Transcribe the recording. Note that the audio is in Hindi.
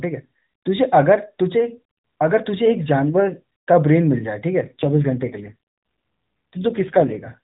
ठीक है तुझे अगर तुझे अगर तुझे एक जानवर का ब्रेन मिल जाए ठीक है चौबीस घंटे के लिए तो तू किसका लेगा